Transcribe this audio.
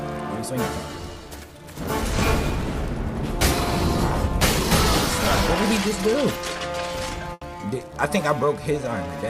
Let me swing it. What did he just do? I think I broke his armor. That's